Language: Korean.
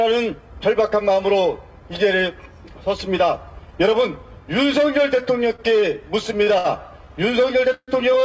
절박한 마음으로 이 자리에 섰습니다. 여러분 윤석열 대통령께 묻습니다. 윤석열 대통령은